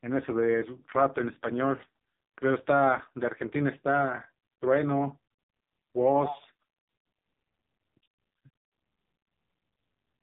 en eso de rap en español. Creo está, de Argentina está Trueno, Wos.